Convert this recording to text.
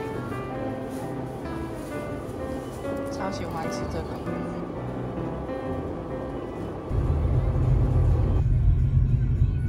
超喜欢吃这个，